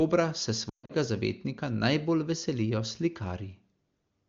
oktobra se svojega zavetnika najbolj veselijo slikarji.